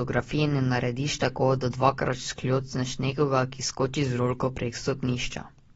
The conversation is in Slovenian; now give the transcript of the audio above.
fotografije ne narediš tako, da dvakrat škljocneš nekoga, ki skoči z rolko prek stopnišča.